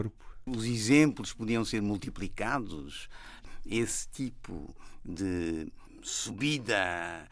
Os exemplos podiam ser multiplicados. Esse tipo de subida